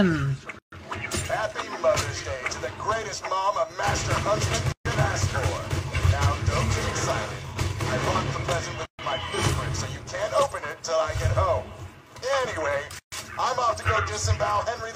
seven. Happy Mother's Day to the greatest mom a master huntsman can ask for. Now don't get excited. I locked the present with my so you can't open it till I get home. Anyway, I'm off to go disembowel Henry